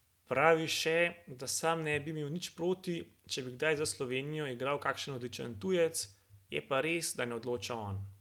Pravi še, da sam ne bi imel nič proti, če bi kdaj za Slovenijo igral kakšen odličen tujec, je pa res, da ne odloča on.